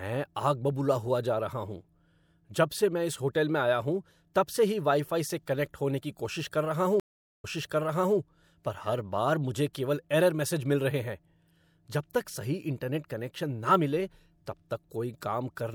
मैं आग बबूला हुआ जा रहा हूँ! जब से मैं इस होटल में आया हूँ तब से ही वाई फ़ाई से कनेक्ट होने की कोशिश कर रहा हूँ, पर हर बार मुझे केवल एरर मैसेज मिल रहे हैं। जब तक सही इंटरनेट कनेक्शन न मिले तब तक कोई काम